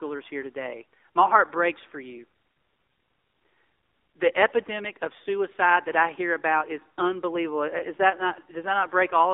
schoolers here today. My heart breaks for you. The epidemic of suicide that I hear about is unbelievable. Uh, is that not, does that not break all